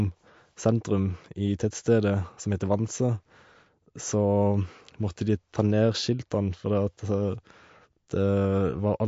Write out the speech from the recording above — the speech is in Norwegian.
sentrum i tettstedet, som heter Vanse, så måtte de tar ned skiltene, fordi at t det var